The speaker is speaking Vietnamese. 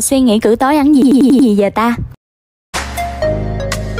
suy nghĩ cử tối ăn gì giờ ta